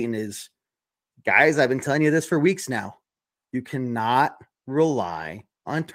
is guys i've been telling you this for weeks now you cannot rely on